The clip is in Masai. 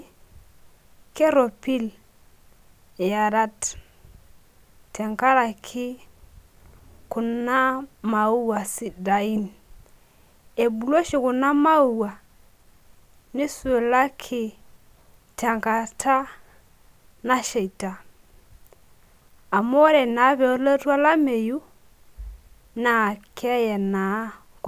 keropil iyarat tenkaraki kuna maua sidain ebulu oshi kuna maua nisulaki tenkata nasheita amu ore pelotu olameyu na keeye naa